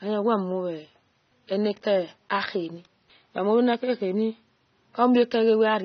dem wemura nakaheni weamuvnakanani omekegnwe